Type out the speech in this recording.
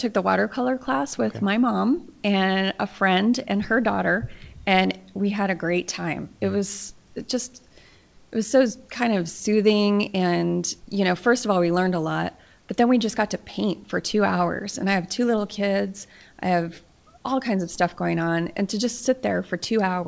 took the watercolor class with okay. my mom and a friend and her daughter, and we had a great time. It mm-hmm. was just it was so kind of soothing and you know first of all we learned a lot but then we just got to paint for two hours and i have two little kids i have all kinds of stuff going on and to just sit there for two